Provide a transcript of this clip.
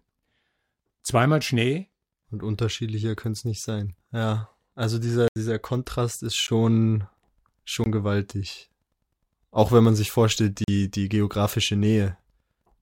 Zweimal Schnee. Und unterschiedlicher könnte es nicht sein. Ja. Also dieser, dieser Kontrast ist schon, schon gewaltig. Auch wenn man sich vorstellt, die, die geografische Nähe